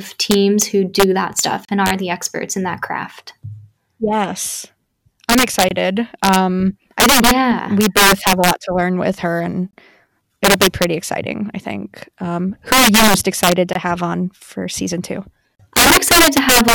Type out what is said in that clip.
teams who do that stuff and are the experts in that craft yes i'm excited um, i think yeah we both have a lot to learn with her and it'll be pretty exciting, I think. Um, who are you most excited to have on for season two? I'm excited to have